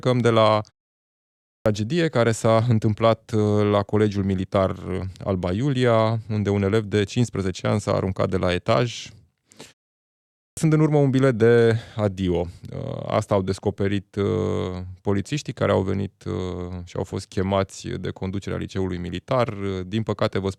plecăm de la uh, tragedie care s-a întâmplat uh, la Colegiul Militar uh, Alba Iulia, unde un elev de 15 ani s-a aruncat de la etaj, lăsând în urmă un bilet de adio. Asta au descoperit polițiștii care au venit și au fost chemați de conducerea liceului militar. Din păcate, vă